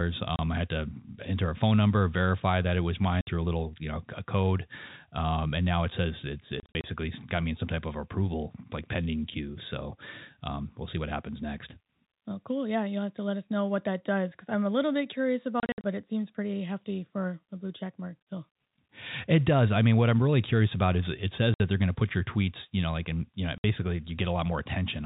Um, I had to enter a phone number, verify that it was mine through a little, you know, a code, um, and now it says it's it's basically got me in some type of approval, like pending queue. So um, we'll see what happens next. Oh, cool. Yeah, you'll have to let us know what that does because I'm a little bit curious about it, but it seems pretty hefty for a blue check mark. So it does. I mean, what I'm really curious about is it says that they're going to put your tweets, you know, like in, you know, basically you get a lot more attention